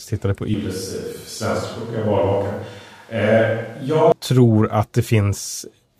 tittade på Yles eh, svenskspråkiga valvaka. Eh, jag tror att det finns